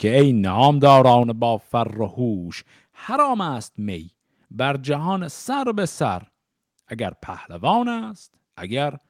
که ای نامداران با فر و هوش حرام است می بر جهان سر به سر اگر پهلوان است اگر